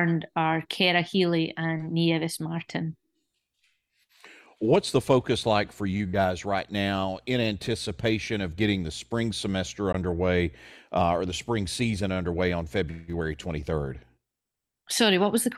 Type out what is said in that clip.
are Kara Healy and Nieves Martin. What's the focus like for you guys right now in anticipation of getting the spring semester underway uh, or the spring season underway on February 23rd? Sorry, what was the